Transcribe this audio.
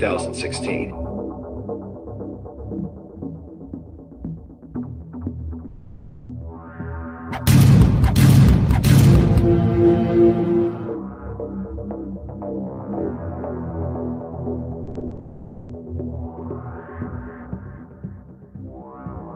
2016.